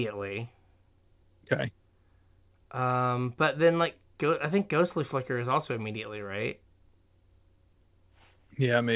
immediately. Okay. Um, but then like go- I think Ghostly Flicker is also immediately, right? Yeah,